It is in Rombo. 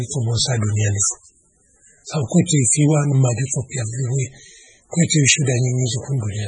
moza duniani fo sau kwete ifiwa na majuto pia viriwe kwete ushida nyingi za kundulia